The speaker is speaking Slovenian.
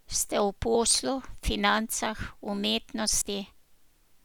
Ste v poslu, financah, umetnosti ...